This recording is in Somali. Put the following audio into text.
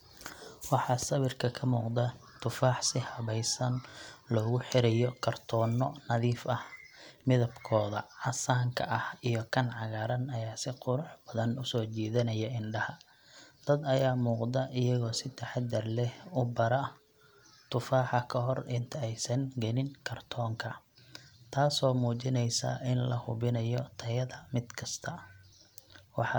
Waxaa sawirka ka muuqda tufaax si habaysan loogu xirayo kartoono nadiif ah, midabkooda casaanka ah iyo kan cagaaran ayaa si qurux badan u soo jiidanaya indhaha. Dad ayaa muuqda iyagoo si taxadar leh u baara tufaaxa kahor inta aysan gelin kartoonka, taasoo muujinaysa in la hubinayo tayada mid kasta. Waxaa